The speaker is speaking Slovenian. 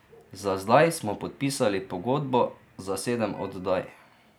Za zdaj smo podpisali pogodbo za sedem oddaj.